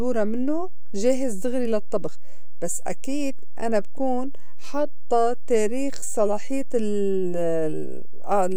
منّو جاهز دغري للطّبخ بس أكيد أنا بكون حاطّة تاريخ صلاحيّة ال-